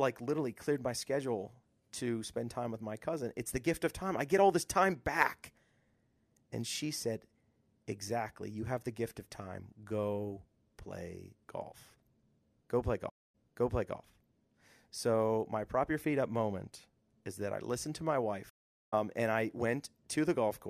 like literally cleared my schedule to spend time with my cousin. It's the gift of time. I get all this time back. And she said, exactly. You have the gift of time. Go play golf. Go play golf. So, my prop your feet up moment is that I listened to my wife um, and I went to the golf